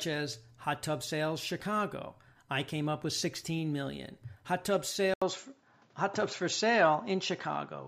as hot tub sales Chicago. I came up with 16 million. Hot tub sales, hot tubs for sale in Chicago,